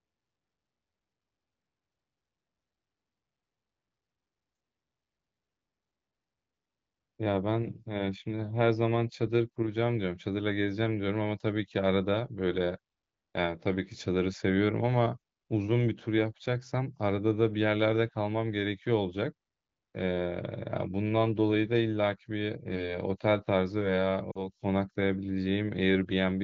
Ya ben e, şimdi her zaman çadır kuracağım diyorum. Çadırla gezeceğim diyorum ama tabii ki arada böyle yani tabii ki çadırı seviyorum ama uzun bir tur yapacaksam arada da bir yerlerde kalmam gerekiyor olacak. Ee, yani bundan dolayı da illaki bir e, otel tarzı veya o konaklayabileceğim Airbnb